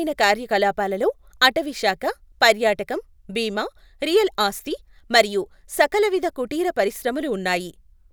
కార్యకలాపాలలో అటవీశాఖ, పర్యాటకం, బీమా, రియల్ ఆస్థి మరియు సకలవిధ కుటీర పరిశ్రమలు ఉన్నాయి.